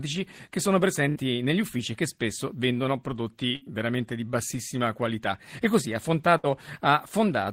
che sono presenti presenti negli uffici che spesso vendono prodotti veramente di bassissima qualità. E così ha fondato, ha fondato